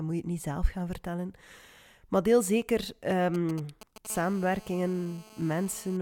moet je het niet zelf gaan vertellen. Maar deel zeker ehm, samenwerkingen, mensen